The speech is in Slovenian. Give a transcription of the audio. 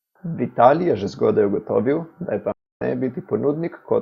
Vitalij je že zgodaj ugotovil, da je pametneje biti ponudnik